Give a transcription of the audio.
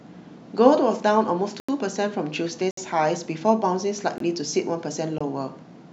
gold was down almost two percent from Tuesday's highs before bouncing slightly to sit one percent lower